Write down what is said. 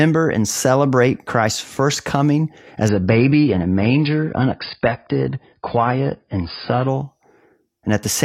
remember and celebrate Christ's first coming as a baby in a manger, unexpected, quiet, and subtle. And at the